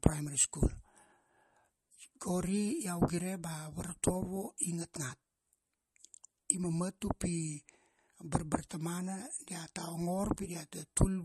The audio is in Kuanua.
Primary School. Gori iau gire ba vartovo i ngatngat. I mamat upi barbartamana diata ongor pi diata tul